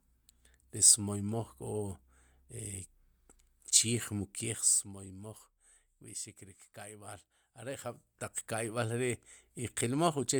smoymoj k'o chiij mu keej smoymoj kb'ixik ri kka'yb'al are jab'taq ka'yb'al ri'iqilmoj uche